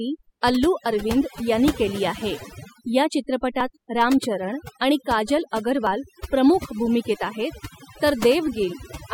अल्लू अरविंद यांनी केली आहे, या चित्रपटात राम चरण आणि काजल अगरवाल प्रमुख्य भूमिकेत आहेत तर देव गिल